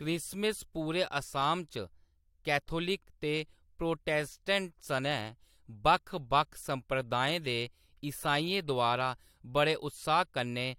Christmas पूरे असम च Catholic ते प्रोटेस्टेंट सनै बक्ख-बक्ख संप्रदायें दे ईसाइयें द्वारा बड़े उत्साह्‌‌ कन्नै